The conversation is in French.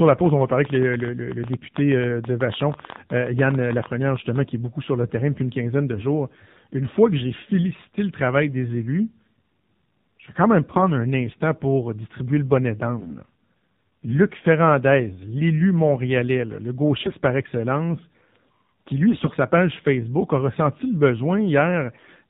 la pause, on va parler avec le, député euh, de Vachon, euh, Yann Lafrenière, justement, qui est beaucoup sur le terrain depuis une quinzaine de jours. Une fois que j'ai félicité le travail des élus, je vais quand même prendre un instant pour distribuer le bonnet d'âme Luc Ferrandez, l'élu montréalais, le gauchiste par excellence, qui lui, sur sa page Facebook, a ressenti le besoin hier